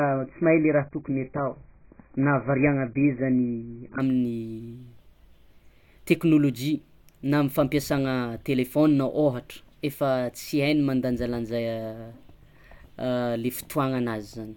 mahe le raha tokony atao mahavariagna be zany ny amin'ny teknôlôjia na amy fampiasana telefôna ohatra efa tsy haigny mandanjalanja le fotoagnanazy zany.